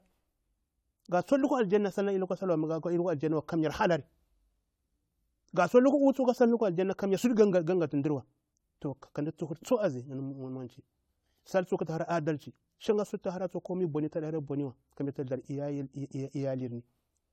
ga thuktu tukwa aljana diya sal adi lukwa wa diya mah hala ƙakkuwa, ga tsukktu lukwa u, ka salni lukwa aljanna kamya sutu ga ghatu dirwa toh ka mda tuhur tsu azi sal tsuwa kata hgara adalci